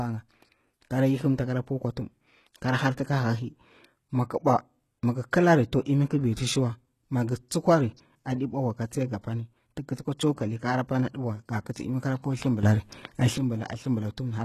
nge, kara yahimta kora pu akwa tuhum kara harti ka hahi, mi ƙi bwa mi gir kliri imini ƙi beti shuwa, mi ngir tsukwarika tsai ga aɗi bwa wa, ga kiti imi kora pu a thlbikari athlibila tuhum ni har